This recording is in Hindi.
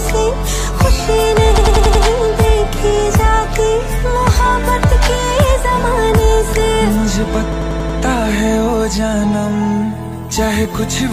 मोहब्बत के जमाने से मुझे पता है ओ जानम चाहे कुछ